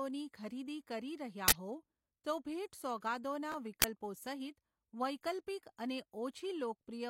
ખરીદી કરી રહ્યાં હોવ તો ભેટ સોગાદોના વિકલ્પો સહિત વૈકલ્પિક અને ઓછી લોકપ્રિય